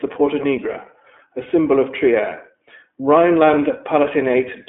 the Porta Nigra, a symbol of Trier, Rhineland-Palatinate,